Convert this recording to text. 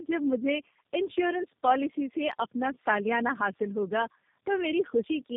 جب مجھے insurance policy سے اپنا سالیانہ حاصل ہوگا تو میری خوشی